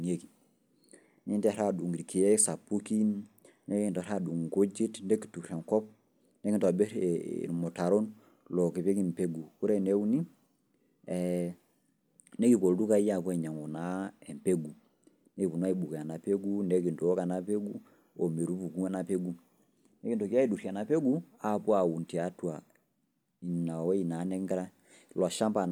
lounieki nintirha aadung ilkiek sapukin nikintoki adung ilkujit nekitur engop nikintobir ilmutaron lokipik imbegu Ore enieuni eeh nekipuo ildukai apuo ainyang'u naa embegu nekipuo naa aibukoo enapegu nekintook ena pegu ometupuku ena pegu Nikintoki aitosh ena pegu apwaun tiatua inawei naa nikigira , ilo shamba